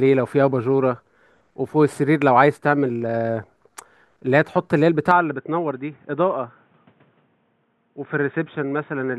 ايه لو فيه اباجوره وفوق السرير لو عايز تعمل اللي هي تحط اللي هي البتاعه اللي بتنور دي اضاءه وفي الريسبشن مثلا